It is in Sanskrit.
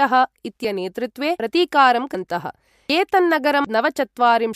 इत्यस्य नेतृत्वे प्रतीकारं कृतवन्तः, ये तन्नगरं नवचत्वारिंशदधिक